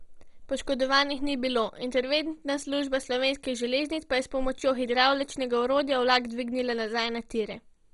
Poškodovanih ni bilo, interventna služba Slovenskih železnic pa je s pomočjo hidravličnega orodja vlak dvignila nazaj na tire.